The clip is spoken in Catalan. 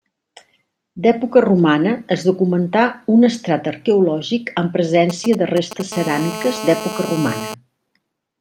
D'època romana es documentà un estrat arqueològic amb presència de restes ceràmiques d'època romana.